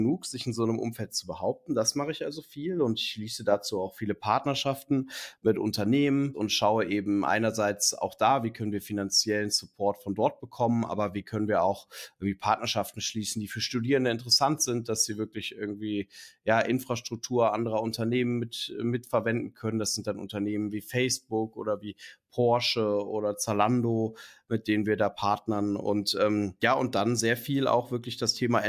genug, sich in so einem Umfeld zu behaupten. Das mache ich also viel und ich schließe dazu auch viele Partnerschaften Projekten, mit Unternehmen und schaue eben einerseits auch da, wie können wir finanziellen Support von dort bekommen, aber wie können wir auch irgendwie Partnerschaften schließen, die für Studierende interessant sind, dass sie wirklich irgendwie ja Infrastruktur anderer Unternehmen mit mitverwenden können. Das sind dann Unternehmen wie Facebook oder wie Porsche oder Zalando, mit denen wir da partnern und ähm, ja und dann sehr viel auch wirklich das Thema